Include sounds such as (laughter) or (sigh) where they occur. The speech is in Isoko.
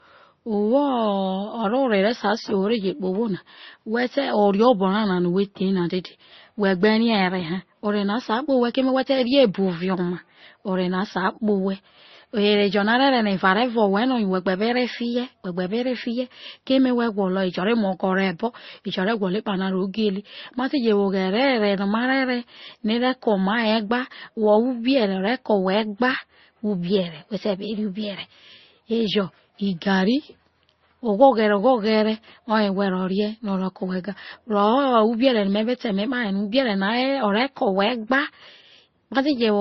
(hesitation) owhoo ore re sai siwi ohwo or re sai je kpe ohwo ore oborana no who tho ha who gbo rie re ha o sia kpe owhe who te re buovi oma ore na sai kpe owhe eva re vo owhe no yo who gbe be re fihie ejo re mu ogo ro ho ebo efa a ve ru ekpano a ro gili ma ti je wo oghere ore na ma re re no o re ke oma egba ejo igari oghoghere who ro re woho ubere na o re ke oma egba ma ti je wo